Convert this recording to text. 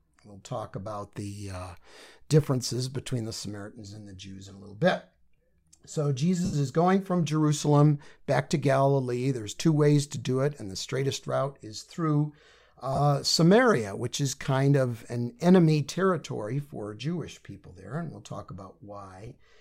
We'll talk about the uh, differences between the Samaritans and the Jews in a little bit. So Jesus is going from Jerusalem back to Galilee. There's two ways to do it, and the straightest route is through uh, Samaria, which is kind of an enemy territory for Jewish people there, and we'll talk about why